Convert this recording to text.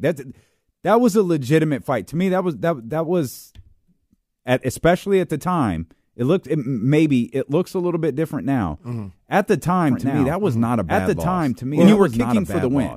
That that was a legitimate fight to me. That was that that was, at especially at the time. It looked it, maybe it looks a little bit different now. Mm-hmm. At the time, to me, that was not a bad loss, well, and you were kicking for the win.